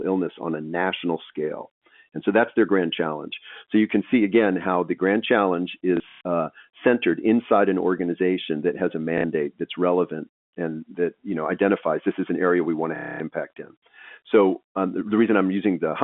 illness on a national scale. And so that's their grand challenge. So you can see again how the grand challenge is uh, centered inside an organization that has a mandate that's relevant and that you know identifies this is an area we want to impact in. So um, the, the reason I'm using the